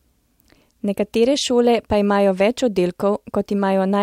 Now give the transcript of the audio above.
Nekatere šole pa imajo več oddelkov, kot imajo